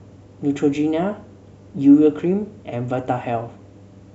Neutrogena Urea Cream and Vitahealth